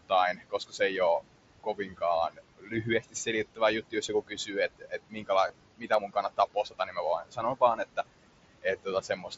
jotain, koska se ei ole kovinkaan lyhyesti selittävä juttu, jos joku kysyy, että et mitä mun kannattaa postata, niin mä voin sanon vaan, että että tota semmoista,